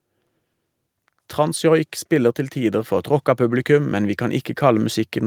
Transjoik spiller til tider for et rocka publikum, men vi kan ikke kalle musikken